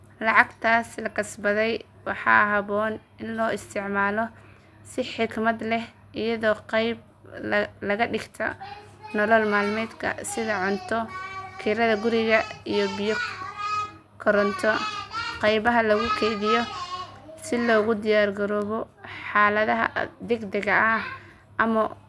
Lacagtaas la kasbaday waxaa habboon in loo isticmaalo si xikmad leh iyadoo qayb laga dhigto nolol maalmeedka sida cunto, kirada guriga, iyo biyo koronto, qaybna lagu keydiyo si loogu diyaargaroobo xaaladaha degdegga ah ama